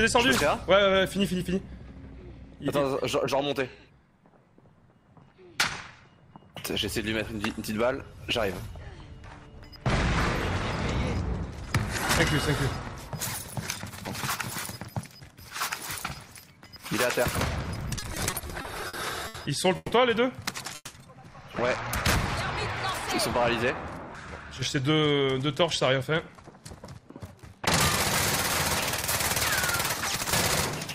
descendu. ouais, ouais, fini, fini, fini. Attends, je, je remontais j'essaie de lui mettre une, petite balle, j'arrive. Thank you, thank you. Il est à terre. Ils sont le toit les deux Ouais. Ils sont paralysés. J'ai jeté deux, deux torches, ça a rien fait.